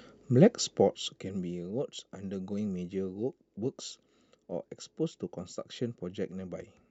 black spots can be roads undergoing major goal works or exposed to construction projects nearby